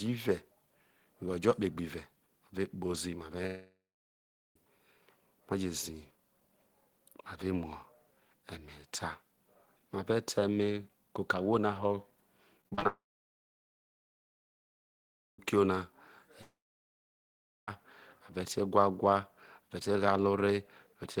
jo iue ighojo kpegbue ma ve kpozi ma ue zihama je zihe mave mu ame bo eta mave ta emekoko ahwo na ho epano birrukro namare ehaa a vete whae owhu te ghale are je te